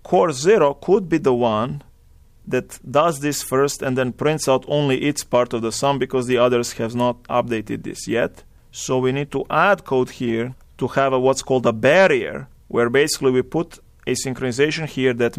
core 0 could be the one that does this first and then prints out only its part of the sum because the others have not updated this yet. So we need to add code here to have a, what's called a barrier, where basically we put a synchronization here that